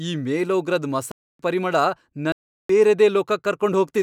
ಈ ಮೇಲೋಗ್ರದ್ ಮಸಾಲೆ ಪರಿಮಳ ಬೇರೆದೇ ಲೋಕಕ್ ಕರ್ಕೊಂಡ್ ಹೋಗ್ತಿದೆ.